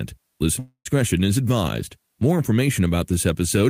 Listener discretion is advised. More information about this episode